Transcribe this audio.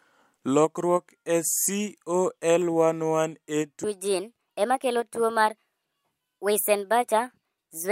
lokruok e COL11A2 gene emakelo tuwo mar Weissenbacher-Zweymller